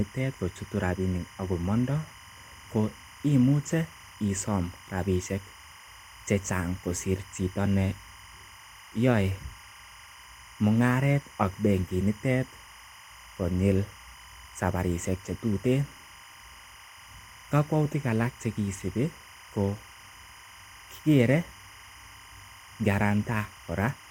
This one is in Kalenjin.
kochutu rabinik ak komondoi ko imuche isom rabisiek che chang kosir chito neyoe mung'aret ak bengit nitet konyil safarishek che tuten kokwouitik alak che kisubi ko kigere quarantor kora